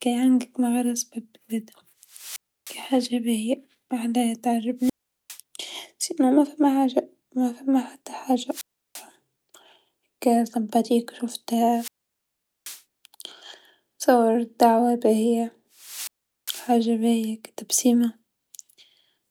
يعنقك معارصبب زادا، حاجه باهيا معناها تعجبني، و إلا مفماش حاجه، مافما حتى حاجه هاكا ظريفه شفتها، نتصور حاجه باهيا حاجه باهيا كتبسيمه